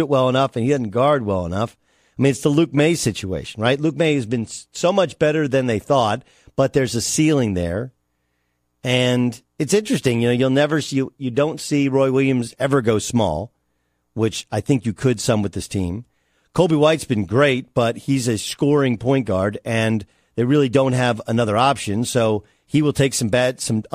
it well enough, and he doesn't guard well enough. I mean, it's the Luke Maye situation, right? Luke Maye has been so much better than they thought, but there's a ceiling there. And it's interesting, you know, you'll never see, you, you don't see Roy Williams ever go small, which I think you could some with this team. Coby White's been great, but he's a scoring point guard and they really don't have another option. So he will take some bad, some